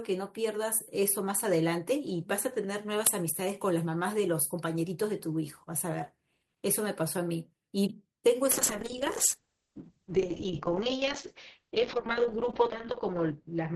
que no pierdas eso más adelante y vas a tener nuevas amistades con las mamás de los compañeritos de tu hijo. Vas a ver, eso me pasó a mí. Y tengo estas amigas de- y con ellas he formado un grupo tanto como las